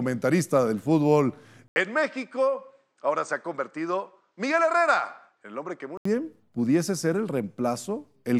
comentarista del fútbol en México, ahora se ha convertido Miguel Herrera, el hombre que muy bien pudiese ser el reemplazo, el